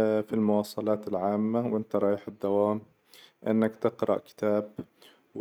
في المواصلات العامة وإنت رايح الدوام، إنك تقرأ كتاب